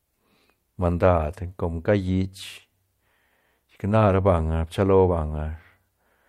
mandad com callich chic na ra banga bchilo ra banga